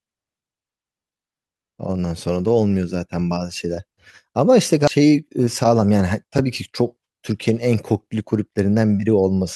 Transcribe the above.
Ondan sonra da olmuyor zaten bazı şeyler. Ama işte şeyi e, sağlam yani Ha- tabii ki çok Türkiye'nin en köklü kulüplerinden biri olması